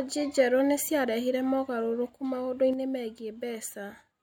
njerũ nĩ ciarehire mogarũrũku maũndũ-inĩ megiĩ mbeca.